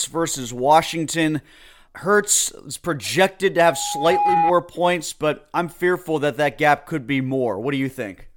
versus Washington. Hurts is projected to have slightly more points, but I'm fearful that that gap could be more. What do you think?